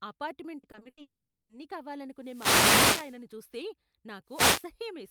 Apartment కమిటీకి ఎన్నిక అవ్వాలనుకునే మా పక్కింటాయనను చూస్తే నాకు అసహ్యమేసింది.